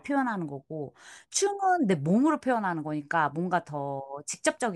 표현하는 거고, 춤은 내 몸으로 표현하는 거니까 뭔가 더 직접적이라고